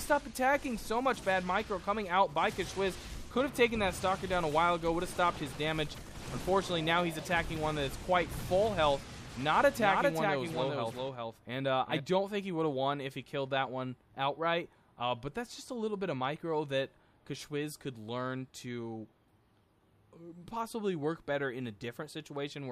stop attacking? So much bad micro coming out by Kishwiz. Could have taken that Stalker down a while ago. Would have stopped his damage. Unfortunately, now he's attacking one that is quite full health. Not attacking one that was low health. And uh, I don't think he would have won if he killed that one outright. Uh, but that's just a little bit of micro that Kishwiz could learn to uh, possibly work better in a different situation